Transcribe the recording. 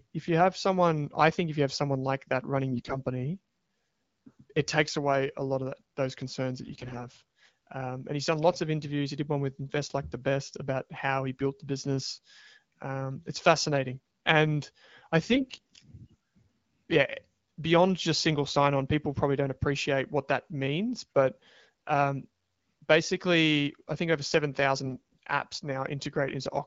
if you have someone, I think if you have someone like that running your company, it takes away a lot of that, those concerns that you can have. Um, and he's done lots of interviews. He did one with Invest Like the Best about how he built the business. Um, it's fascinating. And I think, yeah, beyond just single sign on, people probably don't appreciate what that means. But um, basically, I think over 7,000 apps now integrate into